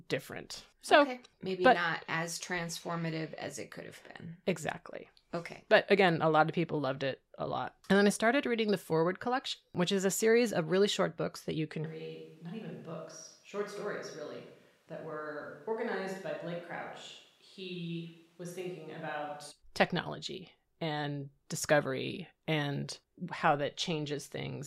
different. So okay. maybe but, not as transformative as it could have been. Exactly. Okay. But again, a lot of people loved it a lot. And then I started reading the Forward Collection, which is a series of really short books that you can read, not even books, short stories, really, that were organized by Blake Crouch. He was thinking about technology and discovery and how that changes things